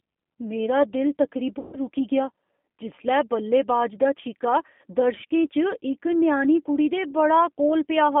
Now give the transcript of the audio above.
मेरा दिल तकरीबन रुकी गेआ जिसलै बल्लेबाज दा छीका दर्शकें च इक ञ्याणी कुड़ी दे बड़ा कोल पेआ